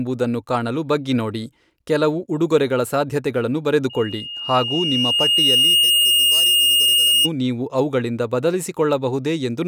ಎಂಬುದನ್ನು ಕಾಣಲು ಬಗ್ಗಿನೋಡಿ, ಕೆಲವು ಉಡುಗೊರೆಗಳ ಸಾಧ್ಯತೆಗಳನ್ನು ಬರೆದುಕೊಳ್ಳಿ ಹಾಗು ನಿಮ್ಮ ಪಟ್ಟಿಯಲ್ಲಿ ಹೆಚ್ಚು ದುಬಾರಿ ಉಡುಗೊರೆಗಳನ್ನು ನೀವು ಅವುಗಳಿಂದ ಬದಲಿಸಿಕೊಳ್ಳಬಹುದೇ ಎಂದು